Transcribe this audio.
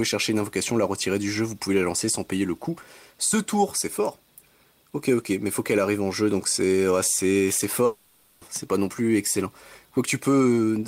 chercher une invocation, la retirer du jeu, vous pouvez la lancer sans payer le coût. Ce tour, c'est fort. Ok, ok, mais faut qu'elle arrive en jeu, donc c'est fort, c'est pas non plus excellent. que tu peux